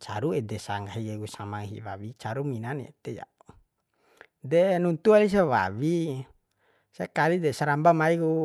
caru ede sa nggahi kai ku sama hi'i wawi caru minan ede jap de nuntu wali sa wawi sakali desaramba mai ku